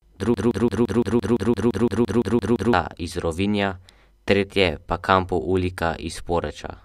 Drugo iz Rovinja, tretje pa kampu Ulika iz Poreča.